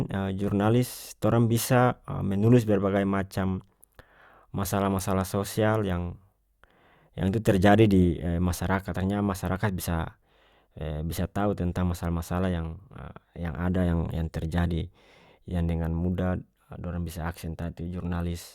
jurnalis torang bisa menulis berbagai macam masalah masalah sosial yang-yang itu terjadi di masyarakat akhirnya masyarakat bisa bisa tau tentang masalah masalah yang yang ada yang-yang terjadi yang dengan mudah dorang bisa aksen jurnalis